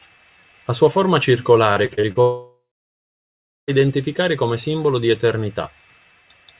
La sua forma circolare che ricorda identificare come simbolo di eternità.